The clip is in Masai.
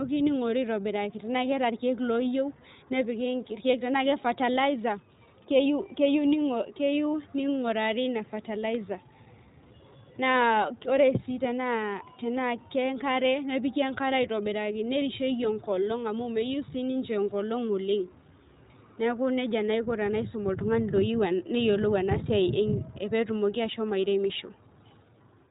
keyieu ningori irkeek , nepiki kulo, kake fertilizer keyieu ningurari Ina fertilizer kake tenaa enkare, nepiki enkare, aitobiraki nerisheki enkolong' Oleng, neeku nejia naa aiko